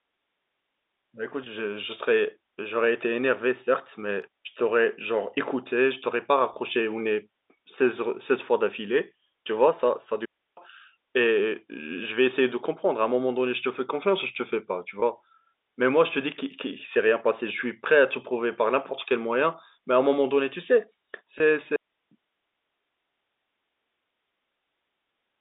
Bah, écoute, je, je serais, j'aurais été énervé, certes, mais je t'aurais genre écouté, je t'aurais pas raccroché au nez seize re- 16 fois d'affilée. Tu vois, ça, ça d'une part. Et euh, je vais essayer de comprendre. À un moment donné, je te fais confiance ou je te fais pas, tu vois. Mais moi, je te dis qu'il qu'il- s'est rien passé. Je suis prêt à te prouver par n'importe quel moyen. Mais à un moment donné, tu sais, c'est, c'est...